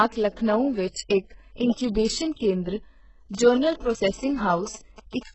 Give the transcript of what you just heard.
park Lucknow ਵਿੱਚ ਇੱਕ incubation ਕੇਂਦਰ, ਜਨਰਲ ਪ੍ਰੋਸੈੱਸਿੰਗ ਹਾਊਸ, ਇੱਕ